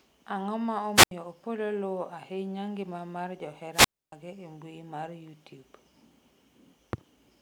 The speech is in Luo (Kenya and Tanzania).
Ang'o ma omiyo Opollo luwo ahinya ngima mar johera mage e mbui mar youtube